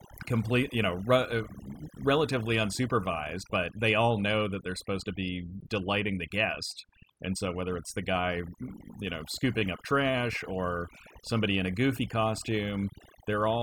complete you know re- uh, relatively unsupervised but they all know that they're supposed to be delighting the guest and so whether it's the guy you know scooping up trash or somebody in a goofy costume they're